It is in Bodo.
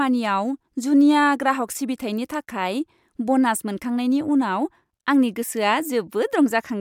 खामानियाव जुनिया ग्राहक सिबिथायनि थाखाय बनास मोनखांनायनि उनाव आंनि गोसोआ जोबोद रंजाखांदों!